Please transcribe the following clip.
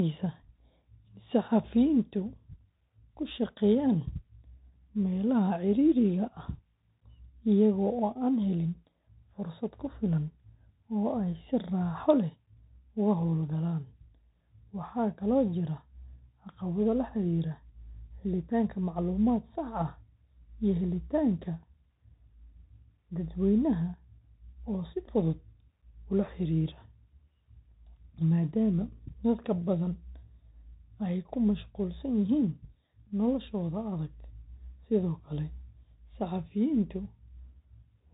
keenaysa in saxafiyiintu ku shaqeeyaan meelaha cidhiidhiga ah iyaga oo aan helin fursad ku filan oo ay si raaxo leh uga hawlgalaan. Waxaa kaloo jira caqabado la xiriira helitaanka macluumaad sax ah iyo helitaanka dadweynaha oo si fudud ula xiriira, maadaama dad badan ay ku mashquulsan yihiin noloshooda adag. Sidoo kale, saxafiyiintu